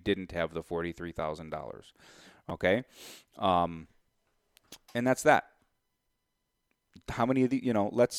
didn't have the $43,000. Okay? Um, and that's that. How many of the, you know, let's